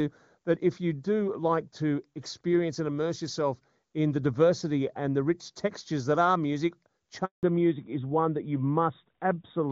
you that if you do like to experience and immerse yourself in the diversity and the rich textures that are music, chamber music is one that you must, absolutely